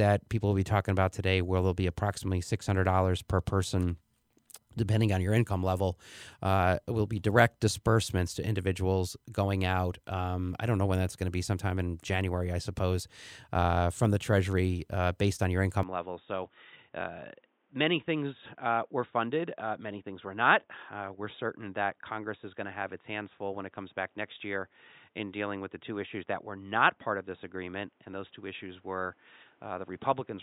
that people will be talking about today, where there'll be approximately six hundred dollars per person depending on your income level, uh, will be direct disbursements to individuals going out. Um, I don't know when that's going to be, sometime in January, I suppose, uh, from the Treasury uh, based on your income level. So uh, many things uh, were funded, uh, many things were not. Uh, we're certain that Congress is going to have its hands full when it comes back next year in dealing with the two issues that were not part of this agreement. And those two issues were uh, the Republicans'